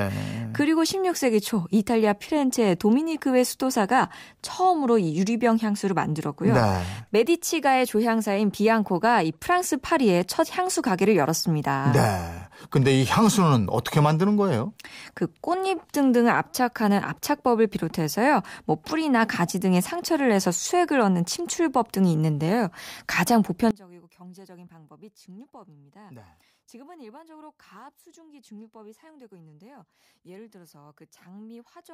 그리고 16세기 초 이탈리아 피렌체의 도미니크의 수도사가 처음으로 이 유리병 향수를 만들었고요. 네. 메디치가의 조향사인 비앙코가 이 프랑스 파리에 첫 향수 가게를 열었습니다. 네. 근데 이 향수는 어떻게 만드는 거예요? 그 꽃잎 등등을 압착하는 압착법을 비롯해서요. 뭐 뿌리나 가지 등의 상처를 내서 수액을 얻는 침출법 등이 있는데요. 가장 보편적이고 경제적인 방법이 증류법입니다. 네. 지금은 일반적으로 가압 수증기 증류법이 사용되고 있는데요. 예를 예를 들어서 그 장미 화정류,